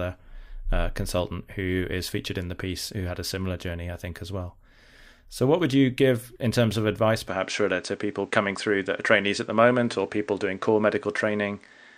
uh, consultant who is featured in the piece who had a similar journey, I think, as well. So, what would you give in terms of advice, perhaps, Shrilla, to people coming through that are trainees at the moment or people doing core medical training